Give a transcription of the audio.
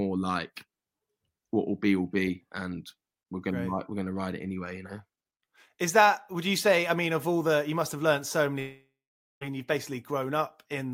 more like what will be will be, and we're gonna right. ride, we're gonna ride it anyway. You know. Is that would you say? I mean, of all the you must have learned so many mean, you've basically grown up in